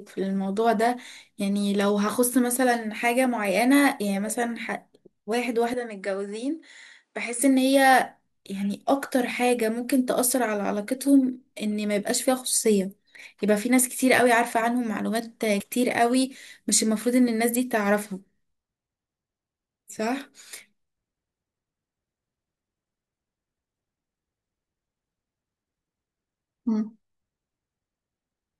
في الموضوع ده يعني لو هخص مثلا حاجة معينة يعني مثلا ح- واحد واحدة متجوزين بحس ان هي يعني اكتر حاجة ممكن تأثر على علاقتهم ان ما يبقاش فيها خصوصية يبقى في ناس كتير قوي عارفة عنهم معلومات كتير قوي مش المفروض ان الناس دي تعرفها صح مم.